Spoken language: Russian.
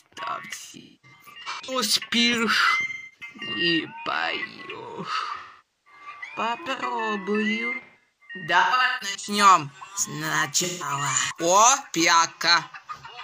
представь себе, что спишь и поешь. Попробую. Давай начнем сначала. О, пьяка.